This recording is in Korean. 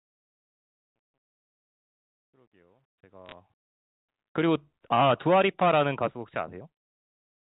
그러게요. 제가, 그리고, 아, 두아리파라는 가수 혹시 아세요?